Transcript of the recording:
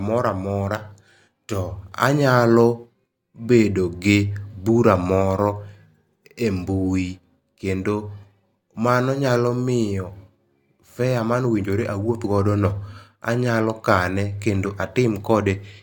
kamoro amora, to anyalo bedo gi bura moro e mbui, kendo mano nyalo miyo fare mane owinjore awuoth godo no, anyalo kane, kendo atim kode